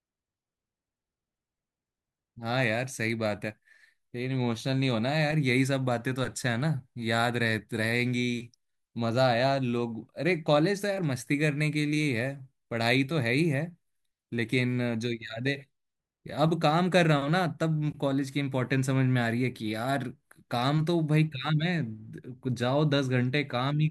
हाँ यार सही बात है फिर इमोशनल नहीं होना है यार यही सब बातें तो अच्छा है ना याद रह रहेंगी मजा आया लोग अरे कॉलेज तो यार मस्ती करने के लिए ही है पढ़ाई तो है ही है लेकिन जो यादें अब काम कर रहा हूँ ना तब कॉलेज की इंपॉर्टेंस समझ में आ रही है कि यार काम तो भाई काम है द- जाओ दस घंटे काम ही